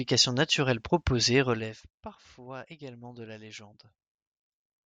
explications naturelles proposées relèvent parfois également de la légende…